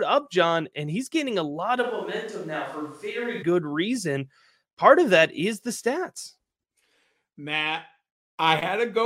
up, John, and he's gaining a lot of momentum now for very good reason. Part of that is the stats. Matt, I had to go